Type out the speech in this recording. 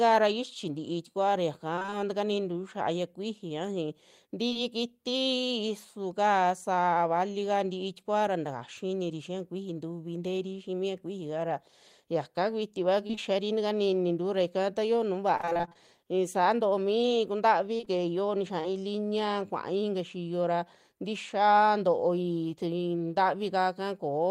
kaara ichi ti'i tikuara yaka takaninintu xia ya kuijiña chi, ti'i kiti isuka, sa'a valika tii tikua takaxi iniri xia kuiji tuvi teeri xii mia kuijika ra yaka kuitiva kixari tikaninintu ra ika ta yo'o nu vaara, sa'a too mi kuntavi kei yo'o nixiai linea kuaai ika xiyo ra tixaa to'oi tui tavi ka'aka